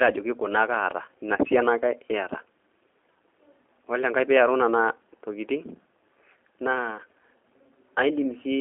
ajoki kuna ake aaata, inia siana ake iata. Kore engai piiaru nena tokitin, naa aindim sii